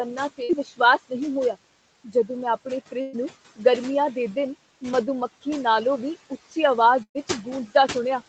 ਕੰਨਾਂ 'ਤੇ ਵਿਸ਼ਵਾਸ ਨਹੀਂ ਹੋਇਆ ਜਦੋਂ ਮੈਂ ਆਪਣੇ ਫਰਿੱਜ ਨੂੰ ਗਰਮੀਆਂ ਦੇ ਦਿਨ ਮਧੂਮੱਖੀ ਨਾਲੋਂ ਵੀ ਉੱਚੀ ਆਵਾਜ਼ ਵਿੱਚ ਗੂੰਜਦਾ ਸੁਣਿਆ!